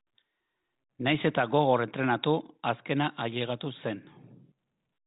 Nahiz eta gogor entrenatu azkena ailegatu zen.